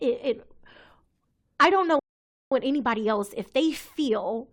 it, I don't know what anybody else if they feel